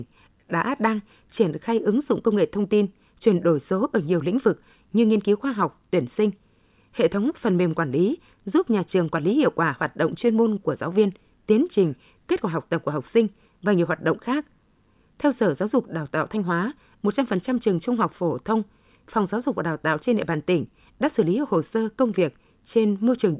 đã đang triển khai ứng dụng công nghệ thông tin, chuyển đổi số ở nhiều lĩnh vực như nghiên cứu khoa học, tuyển sinh. Hệ thống phần mềm quản lý giúp nhà trường quản lý hiệu quả hoạt động chuyên môn của giáo viên, tiến trình, kết quả học tập của học sinh và nhiều hoạt động khác. Theo Sở Giáo dục Đào tạo Thanh Hóa, 100% trường trung học phổ thông, Phòng Giáo dục và Đào tạo trên địa bàn tỉnh đã xử lý hồ sơ công việc trên môi trường